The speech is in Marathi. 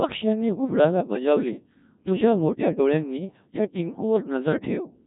पक्ष्यांनी घुबडाला बजावले, तुझ्या मॊठ्या डॊळ्यांनी त्या टिंकूवर नजर ठेव.